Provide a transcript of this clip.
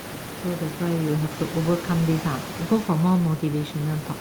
so that's why you have to overcome this lah go for more motivational talk